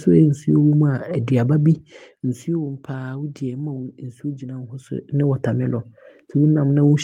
nsuo wɔ mu a, aduaba bi a nsuo wɔ mu paa a wodi a ɛma nsuo gyina wo ho ne watermelon. Nti sɛ wonam na wohyia